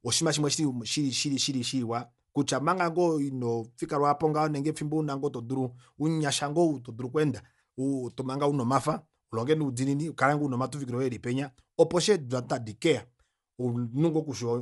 oshinima shimwe shili shili shiwa kutya omanga ngoo inofika lwaapo ngaho nenge fimbo una ngoo todulu umunyasha ngoo ou todulu okweenda oo omanga una omafa ulonge noudiinini ukale ngoo una omatuvikilo oye eli penya opo eshi eedula ado tadikeya oshingoo